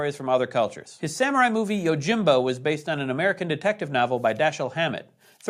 from other cultures. His samurai movie Yojimbo was based on an American detective novel by Dashiell Hammett.